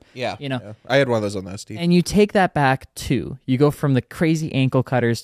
Yeah, you know, yeah. I had one of those on the SD. And you take that back too. You go from the crazy ankle cutters